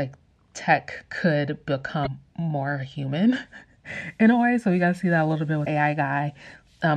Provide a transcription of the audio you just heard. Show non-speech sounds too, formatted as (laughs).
like tech could become more human (laughs) in a way? So we got to see that a little bit with AI guy. Um,